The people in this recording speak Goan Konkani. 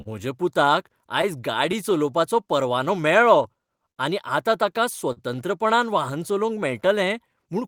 म्हज्या पुताक आयज गाडी चलोवपाचो परवानो मेळ्ळो आनी आतां ताका स्वतंत्रपणान वाहन चलोवंक मेळटलें म्हूण